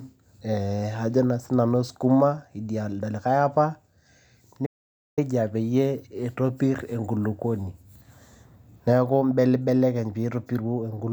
ajonaa sii nanu sukuma teldelikai apa. neija pee eitopir enkulukuoni. Neaku imbelibelekeny pee piru